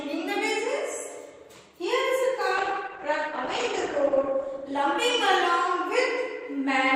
road lumping along with man